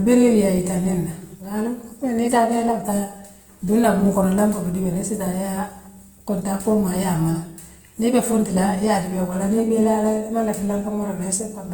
mberi lee'nyitandina ŋaa loŋ koo nii itaataa ilaftaa duŋna buŋkono lampoo be dibeŋriŋ issi taa yaa contakoo maa yaa mala nii ibe funtila yaa dibeŋ wala nii ibe laala imaŋ lafi lampu maloo la issi